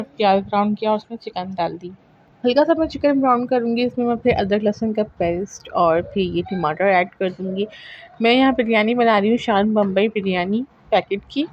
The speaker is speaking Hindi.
प्याज ब्राउन किया और उसमें चिकन डाल दी हल्का सा मैं चिकन ब्राउन करूँगी इसमें मैं फिर अदरक लहसुन का पेस्ट और फिर ये टमाटर ऐड कर दूँगी मैं यहाँ बिरयानी बना रही हूँ शान बम्बई बिरयानी पैकेट की